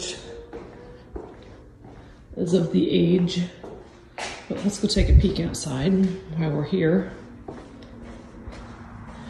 is of the age. But let's go take a peek outside while we're here.